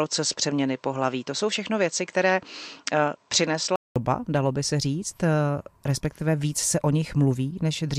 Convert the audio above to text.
proces přeměny pohlaví, to jsou všechno věci, které eh, přinesla doba, dalo by se říct, eh, respektive víc se o nich mluví než